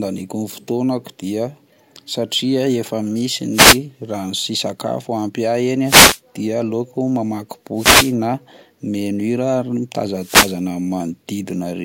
handaniko ny fotoanako dia satria efa misy ny rano sy sakafo ampy ahy eny ah, de aleoko mamaky boky na mihaino hira ary mitazatazana ny manodidina